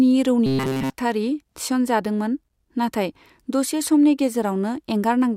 रौनिया नेहाथारि थिस'न जादोंमोन, नाथाय दसे समनि गेजेरावनो एंगारनांदोंमोन।